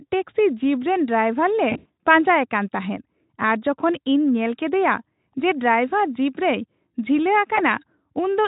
taxi jeep ᱨᱮᱱ driver ᱞᱮ ᱯᱟᱸᱡᱟᱭᱮ ᱠᱟᱱ ᱛᱟᱦᱮᱸᱫ ᱟᱨ ᱡᱚᱠᱷᱚᱱ ᱤᱧ ᱧᱮᱞ ᱠᱮᱫᱮᱭᱟ ᱡᱮ ᱰᱨᱟᱭᱵᱷᱟᱨ ᱡᱤᱯ ᱨᱮᱭ ᱡᱷᱤᱞᱟᱹ ᱟᱠᱟᱱᱟ ᱩᱱ ᱫᱚ